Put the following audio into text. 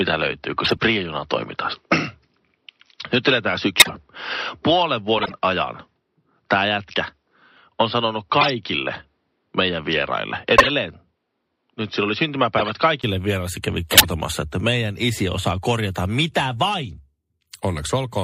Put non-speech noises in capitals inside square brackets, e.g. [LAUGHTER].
mitä löytyy, kun se priejuna toimitaan. [CLEARS THROAT] Nyt eletään syksy. Puolen vuoden ajan tämä jätkä on sanonut kaikille meidän vieraille, edelleen nyt sillä oli syntymäpäivät kaikille vieraille, kävi kertomassa, että meidän isi osaa korjata mitä vain. Onneksi olkoon